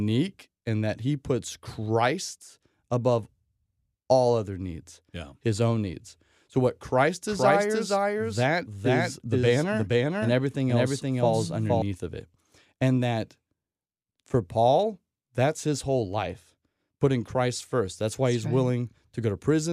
unique in that he puts Christ above all other needs, yeah. his own needs. So, what Christ desires, that is the banner, and everything else falls mm-hmm. underneath of it. And that for Paul, that's his whole life, putting Christ first. That's why that's he's right. willing to go to prison.